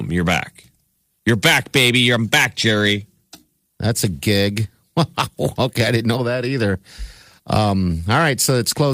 you're back. You're back, baby. You're, I'm back, Jerry. That's a gig. Wow. Okay, I didn't know that either. Um, all right, so it's closing